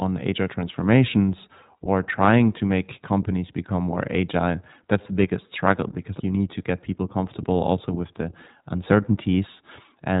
on agile transformations or trying to make companies become more agile, that's the biggest struggle because you need to get people comfortable also with the uncertainties